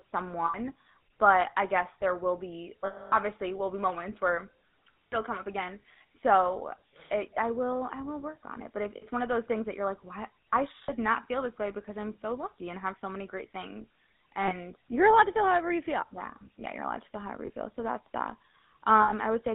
someone. But I guess there will be like obviously will be moments where it'll come up again. So it, I will I will work on it. But if it's one of those things that you're like, what I should not feel this way because I'm so lucky and have so many great things. And you're allowed to feel however you feel. Yeah. Yeah, you're allowed to feel however you feel. So that's that. Um, I would say